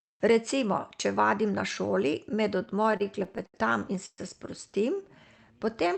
Recimo, če vadim na šoli, med odmori klepetam in se sprostim, potem